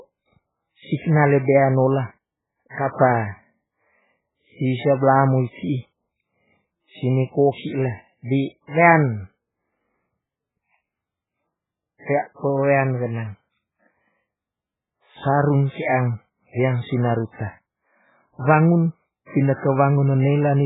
siknale bea nola ka pa hiseblah muiti sini kuoki la di wean, tea pe wean genang, sarun keang wean sinaruta, wangon tineke wangon no neila